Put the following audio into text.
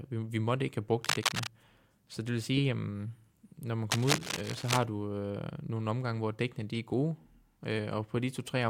vi, vi måtte ikke have brugt det dæk med. Så det vil sige, at når man kommer ud, øh, så har du øh, nogle omgange, hvor dækkene de er gode. Øh, og på de to-tre